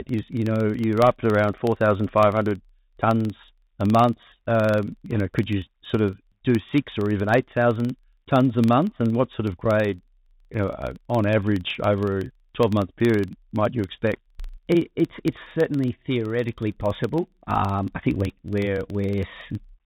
Is You know, you're up at around 4,500 tonnes a month. Um, you know, could you sort of do six or even 8,000 tonnes a month? And what sort of grade you know, uh, on average over a 12 month period might you expect? It, it's it's certainly theoretically possible. Um, I think we, we're we're